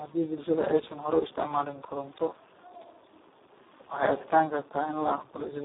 haddii bulshada aysan horay u isticmaalin koronto, waxay adkaan kartaa in la aqbalo